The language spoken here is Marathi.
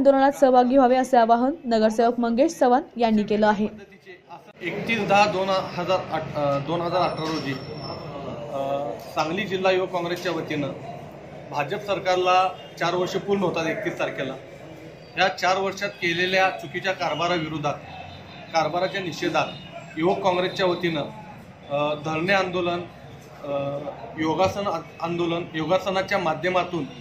आंदोलनात सहभागी व्हावे असे आवाहन नगरसेवक मंगेश चव्हाण यांनी केलं आहे एकतीस दहा दोन हजार दोन हजार अठरा रोजी सांगली जिल्हा युवक काँग्रेसच्या वतीनं भाजप सरकारला चार वर्ष पूर्ण होतात एकतीस तारखेला या चार वर्षात केलेल्या चुकीच्या कारभाराविरोधात कारभाराच्या निषेधात युवक काँग्रेसच्या वतीनं धरणे आंदोलन योगासन आंदोलन योगासनाच्या माध्यमातून